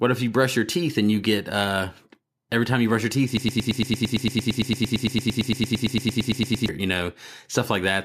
what if you brush your teeth and you get, uh, every time you brush your teeth, you you know, stuff like that.